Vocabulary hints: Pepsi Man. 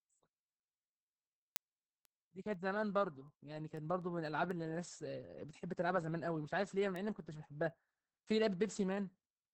دي كانت زمان برضو يعني كانت برضو من الالعاب اللي الناس آه، بتحب تلعبها زمان قوي مش عارف ليه مع اني ما كنتش بحبها في لعبه بيبسي مان